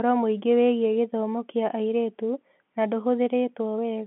mũingĩ wĩgiĩ gĩthomo kĩa airĩtu na ndũhũthĩrĩtwo wega.